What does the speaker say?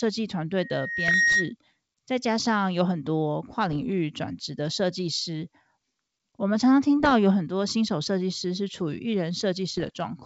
计团队的编制。再加上有很多跨领域转职的设计师，我们常常听到有很多新手设计师是处于一人设计师的状